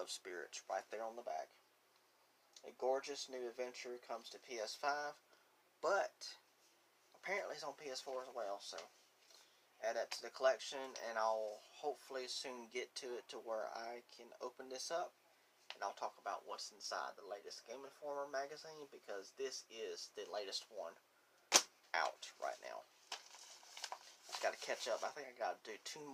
of Spirits right there on the back. A gorgeous new adventure comes to PS5, but apparently it's on PS4 as well, so add that to the collection, and I'll hopefully soon get to it to where I can open this up, and I'll talk about what's inside the latest Game Informer magazine, because this is the latest one out right now. I've got to catch up. I think i got to do two